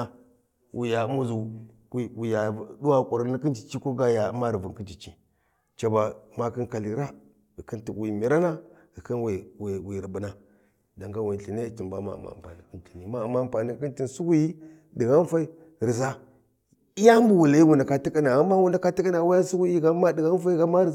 wi ya ummu ʒi wi ya ɗuwa ƙurrin ni khin ci ci ko ga ya umma rivun khin cici ca ba ma khin kali raa ghiu khin wi mira na ghu khin wi wi wi riɓuna dangawini lthin ba ma umma ampani khin lthini ma umma ampanin khin lthin siwiyi ɗighanfai riʒa iya ni bu wu layi wu ndaka tikhina ghamawa wu ndaka tikhina wuyani suwiji ghama ɗi ghanfai, ghama riʒa